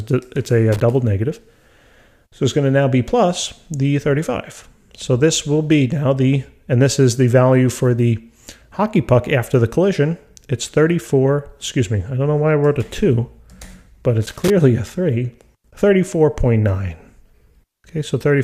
it's, it's a, a double negative. So it's going to now be plus the 35. So this will be now the, and this is the value for the hockey puck after the collision. It's 34, excuse me, I don't know why I wrote a 2, but it's clearly a 3. 34.9. Okay, so